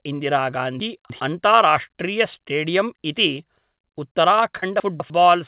इन्दिरागान्धी अन्ताराष्ट्रियस्टेडियम् इति उत्तराखण्डफुट्बाल्